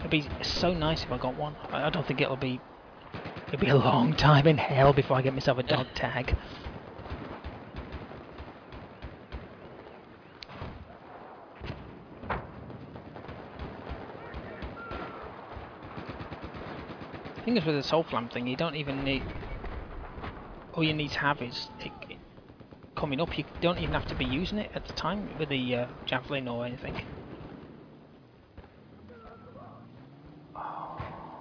It'd be so nice if I got one. I, I don't think it'll be... It'll be a long time in hell before I get myself a dog tag. The thing is with the SOFLAM thing, you don't even need... All you need to have is... It, coming up, you don't even have to be using it at the time with the uh, javelin or anything.